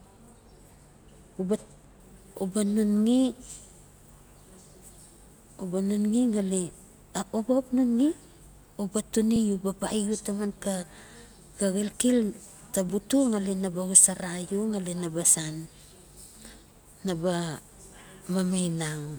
ngali.